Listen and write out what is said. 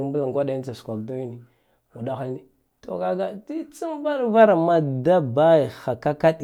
ambladumbla gwaɗa yan sugwak diyine udakhani to kaga tsitsan varavama dabayeghan kakadiyam